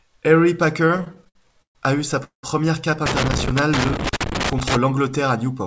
Harry Packer a eu sa première cape internationale le contre l'Angleterre à Newport.